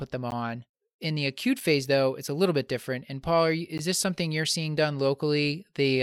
put them on in the acute phase, though, it's a little bit different. And Paul, you, is this something you're seeing done locally? The